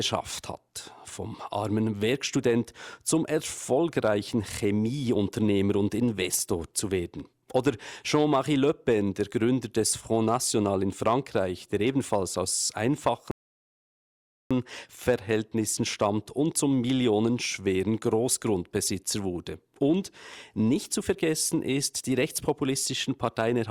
geschafft hat. Vom armen Werkstudent zum erfolgreichen Chemieunternehmer und Investor zu werden. Oder Jean-Marie Le Pen, der Gründer des Front National in Frankreich, der ebenfalls aus einfachen Verhältnissen stammt und zum millionenschweren Großgrundbesitzer wurde. Und nicht zu vergessen ist, die rechtspopulistischen Parteien